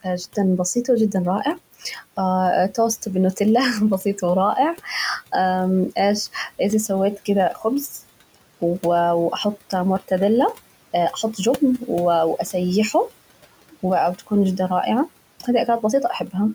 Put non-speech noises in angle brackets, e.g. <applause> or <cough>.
جداً بسيطة وجداً رائع، توست بنوتيلا <laughs> بسيط ورائع، مم إيش؟ إذا سويت كده خبز و وأحط، أحط مورتديلا ،أحط جبن و وأسيحه، و أو تكون جداً رائعة، هذي أكلات بسيطة أحبها.